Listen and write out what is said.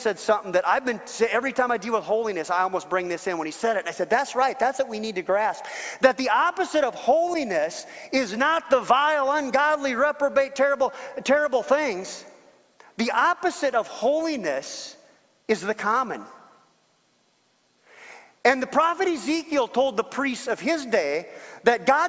said something that I've been, every time I deal with holiness, I almost bring this in when he said it. I said, that's right, that's what we need to grasp. That the opposite of holiness is not the vile, ungodly, reprobate, terrible, terrible things. The opposite of holiness is the common. And the prophet Ezekiel told the priests of his day that God's